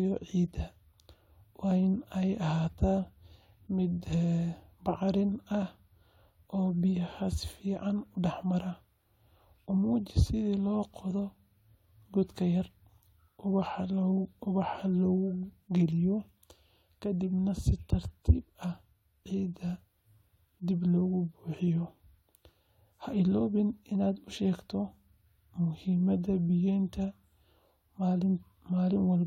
ciidda—waa in ay ahaataa mid bacrin ah oo biyaha si fiican u dhex mara. U muuji sida loo qodo god yar, ubaxa loogu geliyo, kadibna si tartiib ah ciidda dib loogu buuxiyo. Ha illoobin inaad u sheegto muhiimadda biyeynta maalin walba,